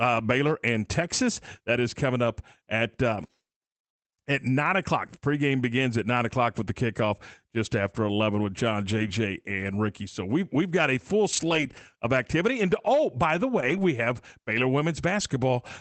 uh, Baylor and Texas. That is coming up at uh, at 9 o'clock. The pregame begins at 9 o'clock with the kickoff just after 11 with John, JJ, and Ricky. So we've, we've got a full slate of activity. And oh, by the way, we have Baylor women's basketball.